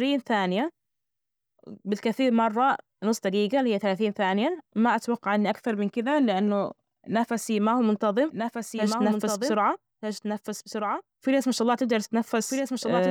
ثانية بالكثير مرة، نص دقيقة اللي هي ثلاثين ثانية، ما أتوقع إن أكثر من كدا، لأنه نفسي ما هو منتظم، ليش أتنفس بسرعة، في ناس ما شاء الله تقدر تتنفس،